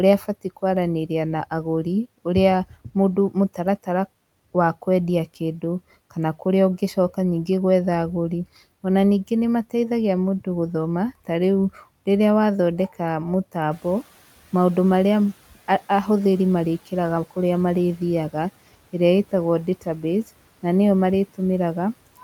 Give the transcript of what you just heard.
ũrĩa abatiĩ kwaranĩria na agũri, ũrĩa mũndũ mũtaratara wa kwendia kĩndũ, kana kũrĩa ũngĩcoka nyingĩ gwetha agũri. Ona ningĩ nĩ mateithagia mũndũ gũthoma, tarĩu rĩrĩa wathondeka mũtambo, maũndũ marĩa ahũthĩri marĩkĩrĩga kũrĩa marĩthiaga ĩrĩa ĩtagwo database na nĩyo marĩtũmĩraga,